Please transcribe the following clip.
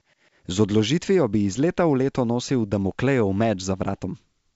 Z odložitvijo bi iz leta v leto nosil Damoklejev meč za vratom.